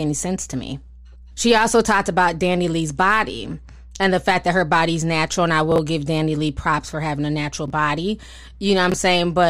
any sense to me. She also talked about DaniLeigh's body and the fact that her body's natural. And I will give DaniLeigh props for having a natural body. You know what I'm saying?